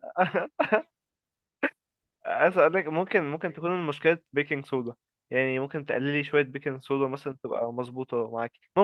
عايز اقولك ممكن ممكن تكون المشكلة بيكنج صودا يعني ممكن تقللي شوية بيكنج صودا مثلا تبقى مظبوطة معاكي